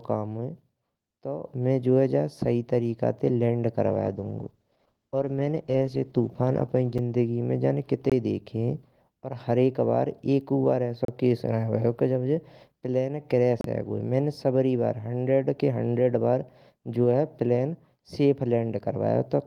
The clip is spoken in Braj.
काम है तो में जो जाए सही तरीका ते लैंड कर्यवाय दुंगो। और मैंने ऐसे तूफ़ान आए जिंदगी में नए जाने कितने देखे हैं, और हरेक बार एकू बार ऐसा केस नए भयो। की जे जब प्लान क्रैश होय गयो होय मैनै सबरी बार सौ के सौ बार जो है, प्लान सेफ लैंड करवायो है तो